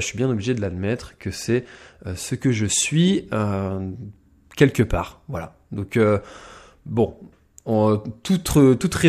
je suis bien obligé de l'admettre que c'est ce que je suis quelque part. Voilà. Donc, bon, toute,